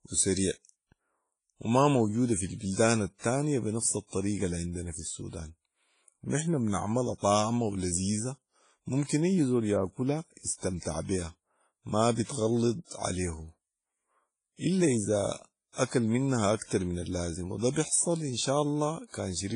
وسريع وما موجود في البلدان التانيه بنفس الطريقة العندنا في السودان ونحن بنعملها طاعمه ولذيذه ممكن اي زول ياكلها يستمتع بيها ما بتغلط عليه الا اذا اكل منها اكتر من اللازم وده بيحصل انشاالله كان شربت